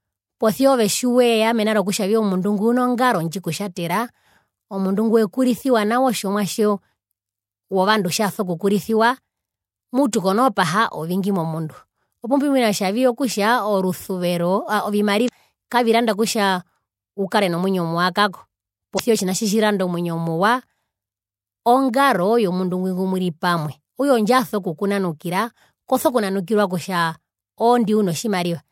posia ove tjiweya mena rokutjavi omundu ngwi uno ngaro ndjikutjatera omundu ngwi wekurisiwa nawa otjomwatje wovandu tjaso kukurisiwa mutu konoo paha ovingi momundu opumbimwina kutjavi mutu orusuvero aa ovimariva kaviranda kutja ukare nomwinyo muwa kako posia otjina tjitjiranda omwinyo muwa ongaro yomundu ngwi ngumuri pamwe okutja ondjaso kukunanukira koso kunanukirwa kutja oondu uno tjimariva